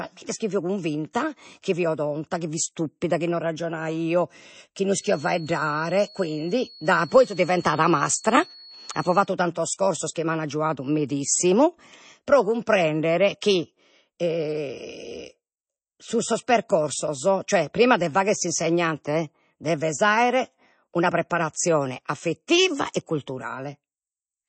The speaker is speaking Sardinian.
medias chi fio cunvinta chi fio tonta, chi fio istupida, chi non rajonaio, chi no ischio faeddare, quindi da, poi so diventada, apo fattu tantos corsos chi m'an aggiuadu medissimu, pro cumprendere chi sun sos percorsos, cioè prima de faghere s'insegnante deves aere una preparazione affettiva e culturale.